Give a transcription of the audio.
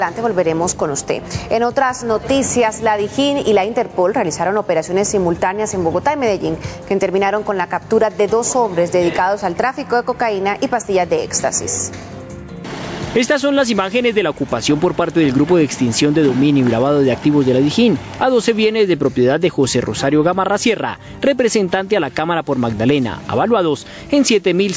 adelante volveremos con usted. En otras noticias, la DIJÍN y la Interpol realizaron operaciones simultáneas en Bogotá y Medellín que Terminaron con la captura de dos hombres dedicados al tráfico de cocaína y pastillas de éxtasis. Estas son las imágenes de la ocupación por parte del Grupo de Extinción de Dominio y Lavado de Activos de la Dijín a 12 bienes de propiedad de José Rosario Gamarra Sierra, representante a la Cámara por Magdalena, avaluados en